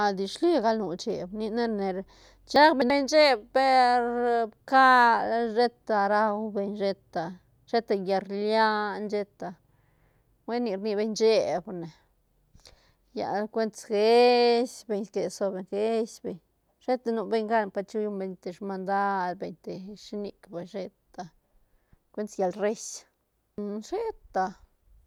ah disligal nu sheeb ni ne- ne chin rac beñ cheeb per pcal sheta rau beñ sheta- sheta llal rlian sheta hui nic rni beñ cheeb ne lla cuentis geis beñ si que sobeñ geis beñ sheta nu beñ gan pa chilluñ beñ te mandad beñ te shinic vay sheta cuentis llal reis, sheta